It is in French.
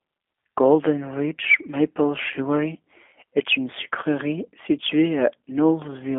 Golden Ridge Maple Sugary est une sucrerie située à Knowlesville.